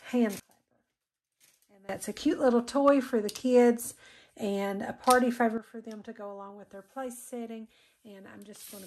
hand clapper. And that's a cute little toy for the kids and a party favor for them to go along with their place setting. And I'm just going